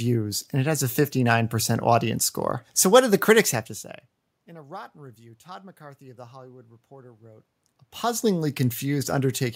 reviews, and it has a 59% audience score. So, what did the critics have to say? In a rotten review, Todd McCarthy of The Hollywood Reporter wrote, a puzzlingly confused undertaking